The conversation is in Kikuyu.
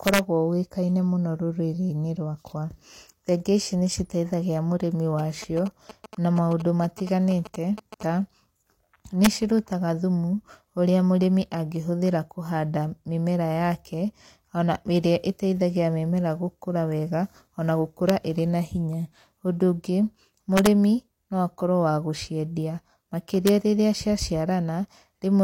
ũkoragwo ũĩkaine mũno rũrĩrĩ-inĩ rwakwa. Thenge ici nĩ citeithagia mũrĩmi wa cio na maũndũ matiganĩte ta, nĩ cirutaga thumu, ũrĩa mũrĩmi angĩhũthĩra kũhanda mĩmera yake, ona irĩa ĩteithagia mĩmera gũkũra wega ona gũkũra ĩrĩ na hinya. Ũndũ ũngĩ, mũrĩmi no akorwo wa gũciendia makĩria rĩrĩa cia ciarana, rĩmwe